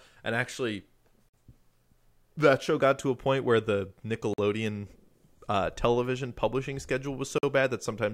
And actually, that show got to a point where the Nickelodeon uh, television publishing schedule was so bad that sometimes